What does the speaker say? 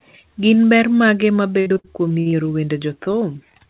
Gin ber mage mabedoe kuom yiero wend jothum ?